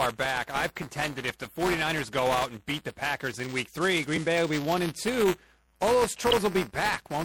our back. I've contended if the 49ers go out and beat the Packers in week three, Green Bay will be one and two. All those trolls will be back, won't